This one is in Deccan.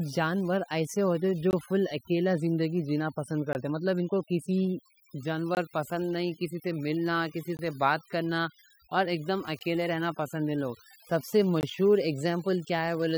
جانور ایسے ہوتے ہیں جو فل اکیلا زندگی جینا پسند کرتے ہیں، مطلب ان کو کسی سے ملنا، کسی سے بات کرنا اور اکیلا رہنا پسند ہیں، لوگ۔ سب سے مشہور اِگزامپل کیا ہے بولے